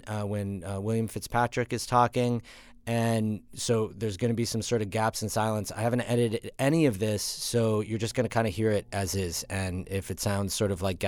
uh, when uh, William Fitzpatrick is talking. And so there's going to be some sort of gaps in silence. I haven't edited any of this, so you're just going to kind of hear it as is. And if it sounds sort of like